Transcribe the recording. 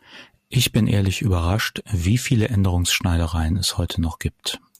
Ich bin ehrlich überrascht, wie viele Änderungsschneidereien es heute noch gibt.